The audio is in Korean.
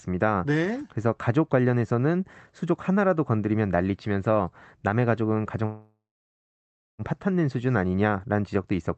있었습니다. 네? 그래서 가족 관련해서는 수족 하나라도 건드리면 난리치면서 남의 가족은 가정 파탄낸 수준 아니냐라는 지적도